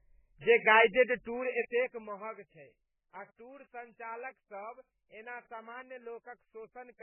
जे guided tour एतेक महग छै आ टूरसंचालक सब एना सामान्य लोक क शोषण